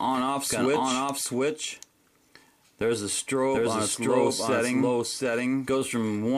It's got an on-off switch. There's a strobe on its low setting. It